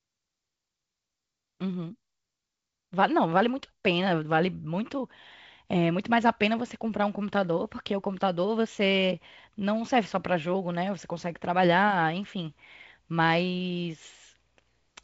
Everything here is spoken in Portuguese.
Uhum. Vale, não, vale muito a pena, vale muito, é, muito mais a pena você comprar um computador, porque o computador você não serve só pra jogo, né? Você consegue trabalhar, enfim. Mas,